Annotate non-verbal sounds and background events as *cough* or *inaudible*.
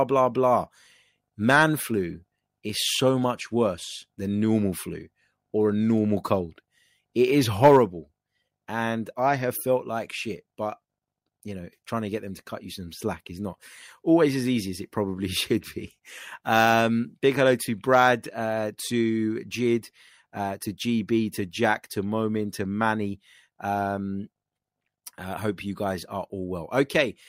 blah, blah. Man flu is so much worse than normal flu or a normal cold. It is horrible. And I have felt like shit, but you know, trying to get them to cut you some slack is not always as easy as it probably *laughs* should be. Um, big hello to Brad, uh, to Jid, uh, to GB, to Jack, to Momin, to Manny. Um, uh, hope you guys are all well. Okay,